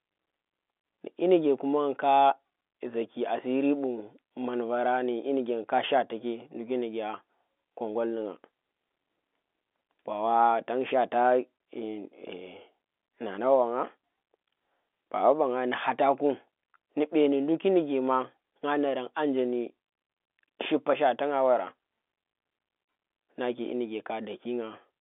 Dye nike kuma nga ka zaki asiri bu man vara ndi dye nike ngaka shwata ki nduki ndike a kongol ndu nga ba wa tang shwata nana bangan baba banga ndi hata ku ndi bendi nduki ndike ma nga narang anjendi shipa shwata nga wara. Nake dyi ndike ka daki ngah,